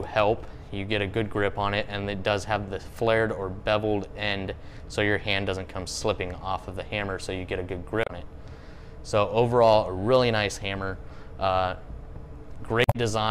help you get a good grip on it and it does have the flared or beveled end so your hand doesn't come slipping off of the hammer so you get a good grip on it. So overall, a really nice hammer. Uh, great design.